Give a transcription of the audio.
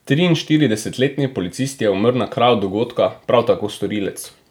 Triinštiridesetletni policist je umrl na kraju dogodka, prav tako storilec.